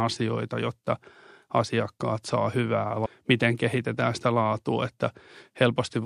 asioita, jotta asiakkaat saa hyvää miten kehitetään sitä laatua, että helposti